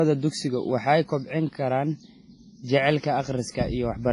dugsigu waxay kobcin karaan jacaylka akhriska iyo